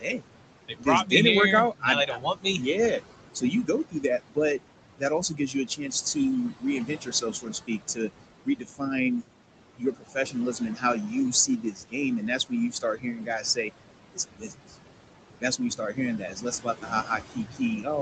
dang, they brought this me didn't here, work out. Now I, they don't want me. Yeah. So you go through that, but that also gives you a chance to reinvent yourself, so to speak, to redefine your professionalism and how you see this game. And that's when you start hearing guys say, it's a business. That's when you start hearing that. It's less about the ha ha key key. Oh man,